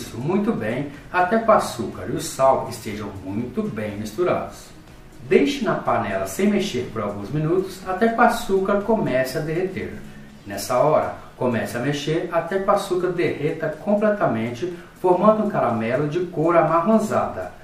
muito bem até que o açúcar e o sal estejam muito bem misturados. Deixe na panela sem mexer por alguns minutos até que o açúcar comece a derreter. Nessa hora, comece a mexer até que o açúcar derreta completamente, formando um caramelo de cor amarronzada,